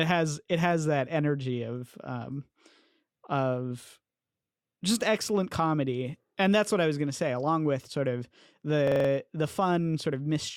has it has that energy of um, of just excellent comedy and that's what I was going to say, along with sort of the the fun sort of mischief